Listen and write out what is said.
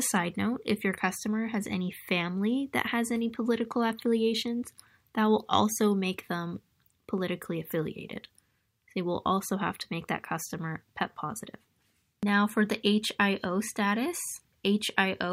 side note, if your customer has any family that has any political affiliations, that will also make them politically affiliated. They will also have to make that customer PEP positive. Now, for the HIO status, HIO